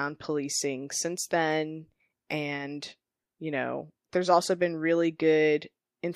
policing since then. And, you know, there's also been really good